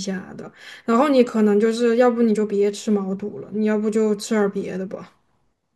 下的。然后你可能就是要不你就别吃毛肚了，你要不就吃点儿别的吧。